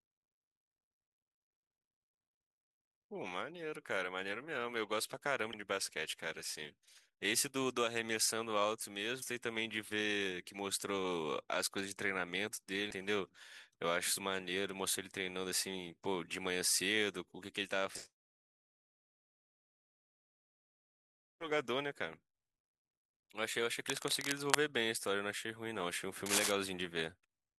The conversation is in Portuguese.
Pô, maneiro, cara. Maneiro mesmo. Eu gosto pra caramba de basquete, cara, assim. Esse do, do arremessando alto mesmo, gostei também de ver que mostrou as coisas de treinamento dele, entendeu? Eu acho isso maneiro, mostrou ele treinando assim, pô, de manhã cedo, o que que ele tava fazendo. Jogador, né, cara? Eu achei, eu achei que eles conseguiram desenvolver bem a história, eu não achei ruim, não. Achei um filme legalzinho de ver.